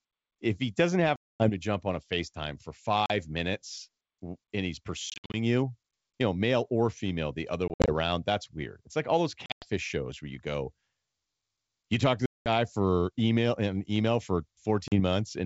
If he doesn't have to jump on a FaceTime for five minutes and he's pursuing you, you know, male or female, the other way around, that's weird. It's like all those catfish shows where you go, you talk to guy for email and email for 14 months